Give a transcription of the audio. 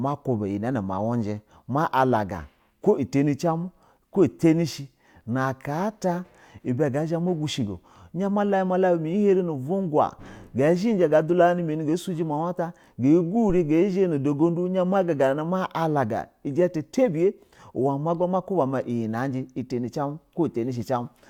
ma kuba iyi na mau ujɛ ma a laga uko tari cɛ ko utani shɛ na aka ata ibɛ ga zha ma gushɛ go izhɛ ma laya ma la bu, nu uvwu wag a zhɛjɛ a suganɛ mau ata gagurɛ na da gundu ma guga nana maa alaga cita tabiya ujɛtɛ tani cin ko tanɛ shɛ cin.